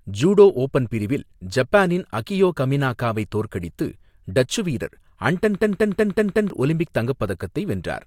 Judo open பிரிவில் ஜப்பானின் Akio கமினாகாவை தோற்கடித்து டச்சு வீரர் அன்டன் ஒலிம்பிக் தங்கப் பதக்கத்தை வென்றார்.